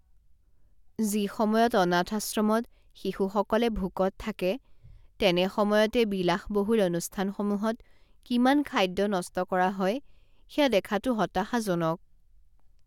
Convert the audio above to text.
যি সময়ত অনাথ আশ্ৰমত শিশুসকলে ভোকত থাকে তেনে সময়তে বিলাসবহুল অনুষ্ঠানসমূহত কিমান খাদ্য নষ্ট কৰা হয় সেয়া দেখাটো হতাশাজনক